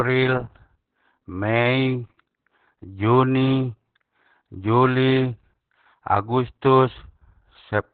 april, mei, juni, juli, agustus,